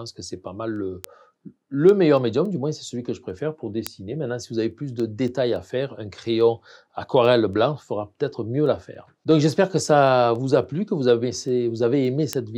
que c'est pas mal le, le meilleur médium, du moins c'est celui que je préfère pour dessiner. Maintenant, si vous avez plus de détails à faire, un crayon aquarelle blanc fera peut-être mieux l'affaire. Donc j'espère que ça vous a plu, que vous avez, vous avez aimé cette